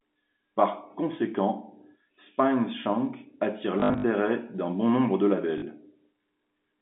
Par conséquent, Spineshank attire l'intérêt d'un bon nombre de labels.